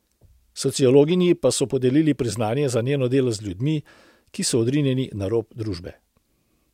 Sociologinji pa so podelili priznanje za njeno delo z ljudmi, ki so odrinjeni na rob družbe.